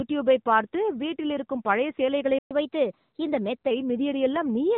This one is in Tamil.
யூட்யூபை பார்த்து, வீட்டில் இருக்கும் பழைய சேலைகளை வைத்து, இந்த மெத்தை, மிதியடி எல்லாம் நீயே